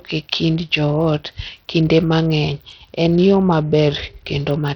e kind joot kinde mang’eny en yo mabor kendo